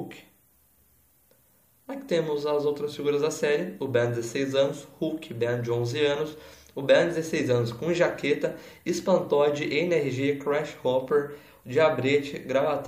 Hulk. Aqui temos as outras figuras da série. O Ben de 16 anos, Hulk, Ben de 11 anos. O Ben de 16 anos com jaqueta, espantoide, NRG, crash hopper, diabrete, gravataque,